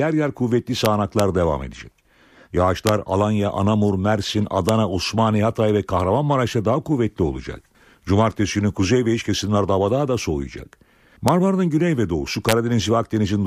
yer yer kuvvetli sağanaklar devam edecek. Yağışlar Alanya, Anamur, Mersin, Adana, Osmaniye, Hatay ve Kahramanmaraş'ta daha kuvvetli olacak. Cumartesi günü kuzey ve iç kesimlerde hava daha da soğuyacak. Marmara'nın güney ve doğusu, Karadeniz ve Akdeniz'in